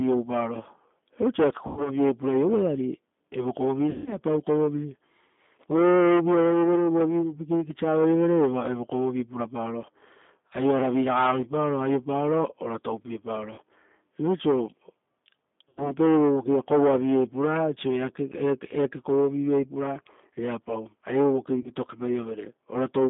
oupaoro. Oiso eake vivai puraiovere ari, evo kovovi pau kovivi, o ovuvi avaio vere uvaviu avaio vere, uva evo kovovi pura paoro, aio aravi raga oiripaoro aio paoro ora toupee paoro. Viapau oiso uvuipaiei vovokia kovoa vi puraa oiso eake- ee- kovovi vai puraa, viapau, ari evo vokivi tokipa iovere, ora toupee